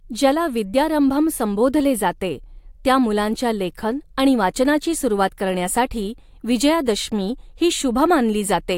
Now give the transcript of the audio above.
ज्याला विद्यारंभम संबोधले जाते, त्या मुलांच्या लेखन आणि वाचनाची सुरुवात करण्यासाठी विजयादशमी ही शुभ मानली जाते.